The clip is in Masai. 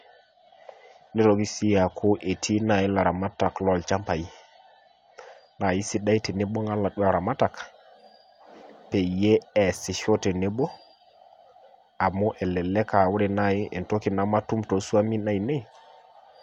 nitokii sii aaku ketii naii ilaramatak loo lchambai naa kesidai tenibunga laaduo aramatak peeyie easisho teneboo amuu elelek ahh koree naii entoki nematum too swamin ainei